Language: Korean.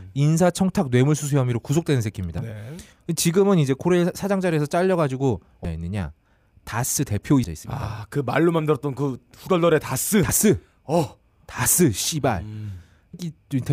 인사 청탁 뇌물수수 혐의로 구속되는 새끼입니다. 네. 지금은 이제 코레일 사장 자리에서 잘려가지고 있느냐? 다스 대표 앉아 있습니다. 아, 그 말로만 들었던 그 후덜덜의 다스. 다스. 어, 다스 씨발. 음. 새끼 대표이사